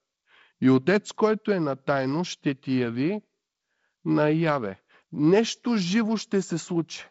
и Отец, който е на тайно, ще ти яви наяве нещо живо ще се случи.